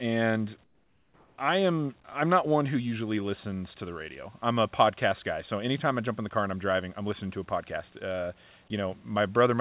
and I am I'm not one who usually listens to the radio. I'm a podcast guy, so anytime I jump in the car and I'm driving, I'm listening to a podcast. Uh, you know, my brother, my